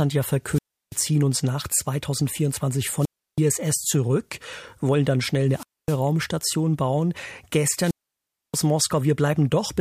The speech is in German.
ja verkündet, ziehen uns nach 2024 von ISS zurück, wollen dann schnell Raumstation bauen. Gestern Moskau, wir bleiben doch